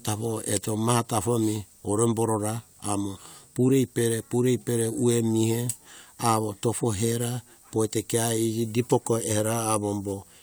tafo eto maha tafo emi oremborora amo purepe purepere ueh mehe awo tofo hera pojeto kiae iji dipori era avombo